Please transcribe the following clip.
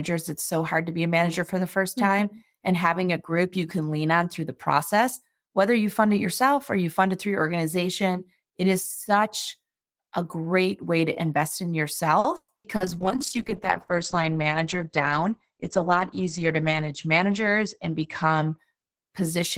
managers, it's so hard to be a manager for the first time. Mm-hmm. And having a group you can lean on through the process, whether you fund it yourself or you fund it through your organization, it is such a great way to invest in yourself because once you get that first line manager down, it's a lot easier to manage managers and become positioned